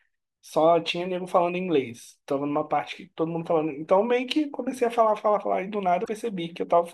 só tinha nego falando inglês. Tava numa parte que todo mundo falando. Então meio que comecei a falar, falar, falar, e do nada percebi que eu tava